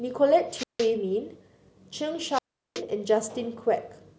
Nicolette Min Zeng and Justin Quek